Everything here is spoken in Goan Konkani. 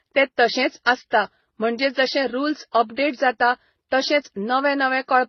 ते तशेंच आसता म्हणजे जशें रुल्स अपडेट जाता तशेंच नवें नवें